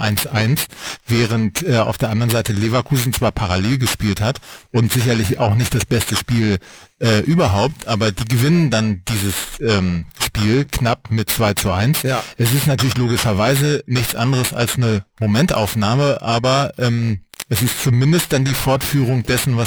1-1, während äh, auf der anderen Seite Leverkusen zwar parallel gespielt hat und sicherlich auch nicht das beste Spiel äh, überhaupt, aber die gewinnen dann dieses ähm, Spiel knapp mit 2 zu 1. Ja. Es ist natürlich logischerweise nichts anderes als eine Momentaufnahme, aber ähm, es ist zumindest dann die Fortführung dessen, was